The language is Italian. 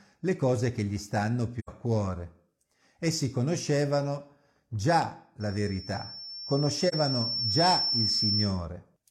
le cose che gli stanno più a cuore. Essi conoscevano già la verità, conoscevano già il Signore